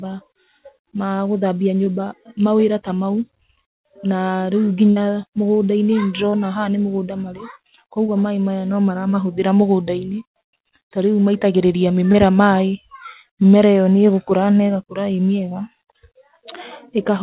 magũthambia nyũmba, mawĩra ta mau. Na rĩu nginya mũgũnda-inĩ, nĩ ndĩrona haha nĩ mũgũnda-inĩ marĩ na no maramahũthira mũgũnda-inĩ ta rĩu maitagĩrĩria mĩmera maaĩ, mĩmera ĩyo nĩ ĩgũkũra na nĩ ĩgũkũra ĩ mĩega